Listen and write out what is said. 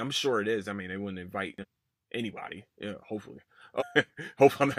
I'm sure it is. I mean, they wouldn't invite anybody. Yeah, hopefully. hope I'm not